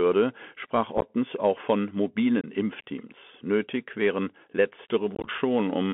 würde, sprach Ottens auch von mobilen Impfteams. Nötig wären letztere wohl schon, um